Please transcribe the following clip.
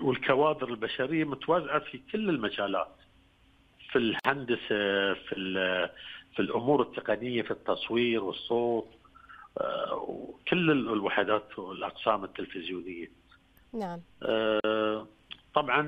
والكوادر البشرية متوزعة في كل المجالات في الهندسة في في الأمور التقنية في التصوير والصوت آه، وكل الوحدات والأقسام التلفزيونية نعم طبعا